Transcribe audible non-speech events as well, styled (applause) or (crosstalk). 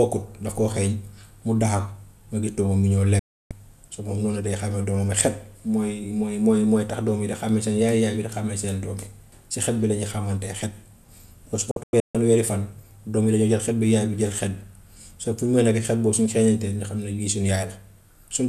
bokkut daf koo xeeñ mu dàqa ko, nga gis doomam yi ñëw lekka. So moom noonu la dee xàmmee doomam yi xet mooy mooy mooy mooy tax doom yi di xàmmee seen yaay, yaay bi di xàmmee seen doom yi si xet bi lañuy xàmmantee xet. Bés boo toogee fanweeri fan doom yi dañuy jël xet bi yaay bi jël xet bi. So (unintelligible) xet boobu suñ xeeñentee ñu xam ne lii suñ yaay la, suñ